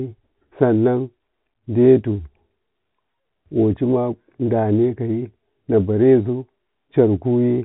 sanan detu kwam ma denekaye barasu carkuye